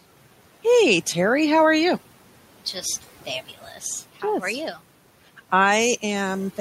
Hey, Terry, how are you? Just fabulous. How yes. are you? I am